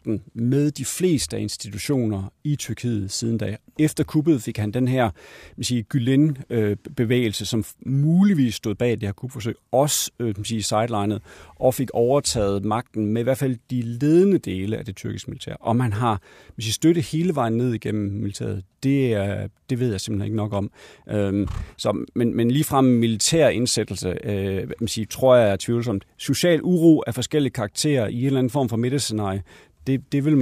med de fleste af institutioner i Tyrkiet siden da. Efter kuppet fik han den her man Gülen-bevægelse, øh, som muligvis stod bag det her kuppforsøg, også man øh, siger, sidelinet, og fik overtaget magten med i hvert fald de ledende dele af det tyrkiske militær. Og man har man støtte hele vejen ned igennem militæret. Det er det ved jeg simpelthen ikke nok om. Øhm, så, men, men ligefrem militær indsættelse, øh, man siger, tror jeg er tvivlsomt. Social uro af forskellige karakterer i en eller anden form for midtescenarie, det, det vil